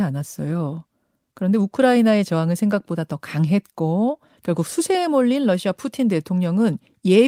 않았어요. 그런데 우크라이나의 저항은 생각보다 더 강했고 결국 수세에 몰린 러시아 푸틴 대통령은